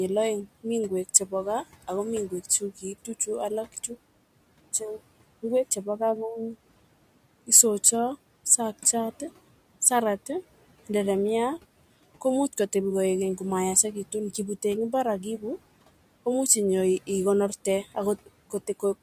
konyil aeng', mi ngwek chepo kaa, ako mii ngwek chu kiitu chu alak chu. che uu ingwek chepo kaa ko uu, isochaa, isakchiat, sarat, nderemia, komuuch kotepi koek keny komayasekitu, ng'iput eng imbar akiipu, komuch inyoe ii ikonorte akot kote ko-